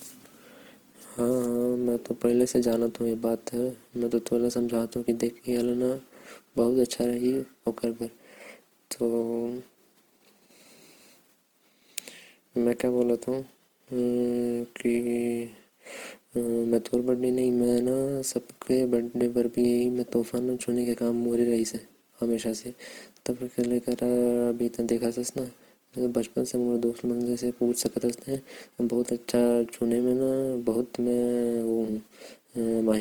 हव मोके पता है में हमेशा बढ़िया तोफा चुंथो सबकर लिए। मोके बचपन से सबकर तोफा लाये बार बोलथे सब। ते अभी जानत हस, काहेकि ते अभी देखत। हस अगर तोर बर भी मोके बोलबे की कुछ लेना